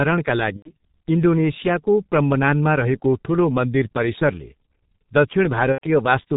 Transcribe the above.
उदाहरणका लागि, इन्डोनेसियाको प्रम्बनानमा रहेको ठुलो मन्दिर परिसरले दक्षिण भारतीय